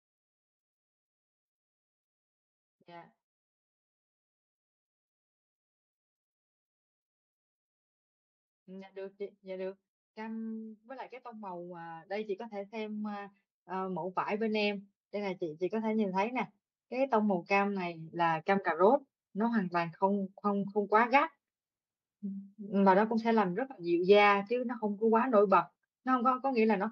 Dạ Dạ được chị, dạ được. Cam với lại cái tông màu à, đây chị có thể thêm à, à, mẫu vải bên em. Đây là chị chị có thể nhìn thấy nè. Cái tông màu cam này là cam cà rốt, nó hoàn toàn không không không quá gắt mà nó cũng sẽ làm rất là dịu da chứ nó không có quá nổi bật nó không có có nghĩa là nó